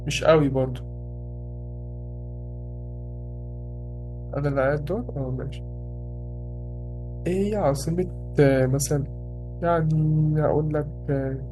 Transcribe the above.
مش قوي برضو أنا اللي قاعد دور أه ماشي إيه هي عاصمة آه، مثلا يعني أقول لك آه،